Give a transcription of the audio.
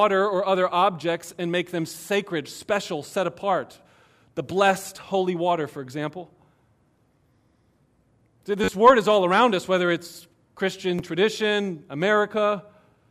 or other objects and make them sacred, special, set apart. The blessed holy water, for example. This word is all around us, whether it's Christian tradition, America,